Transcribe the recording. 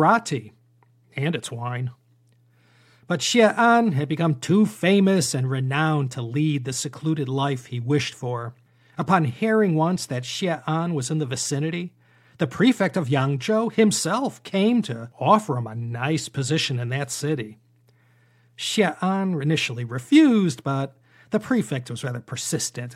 literati and its wine. But An had become too famous and renowned to lead the secluded life he wished for. Upon hearing once that An was in the vicinity, the prefect of Yangzhou himself came to offer him a nice position in that city. Xie An initially refused, but the prefect was rather persistent,